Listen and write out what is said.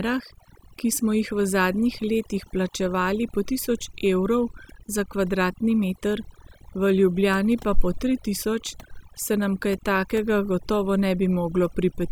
ki smo jih v zadnjih letih plačevali po tisoč evrov za kvadratni meter, v Ljubljani pa po tri tisoč, se nam kaj takega gotovo ne bi moglo